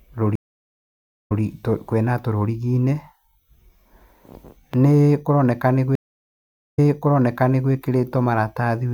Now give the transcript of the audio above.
kwĩna rũriginĩ. Nĩkũroneka nĩgwĩkĩrĩtwo maratathi